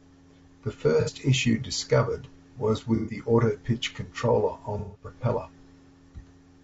The first issue discovered, was with the auto-pitch controller on propeller.